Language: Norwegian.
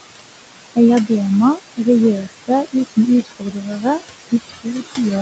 Eyadema regjerte uten utfordrere i to tiår.